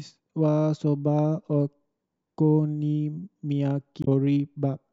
Soba Okonomiyaki Boribap